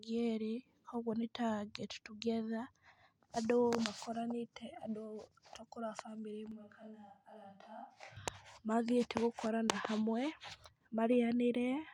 angĩ erĩ, kũgwo nĩ tarĩ get together , andũ makoranĩte andũ tokorwo a bamĩrĩ ĩmwe , kana arata, mathiĩte gũkorana hamwe , marĩanĩre